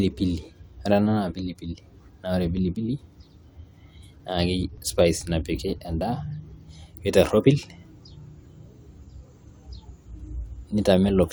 pilipili, naa ore ena naa pilipili naa kepiki edaa tiropil